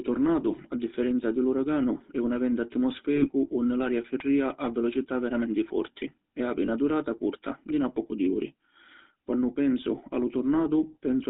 tornadu a differenza di l’ Uraganu è un eventu atmosfericu unni l’aria firrìa a velocità veramenti forti e havi na durata curta di na pocu di uri. Quannu pensu a lu tornadu pensu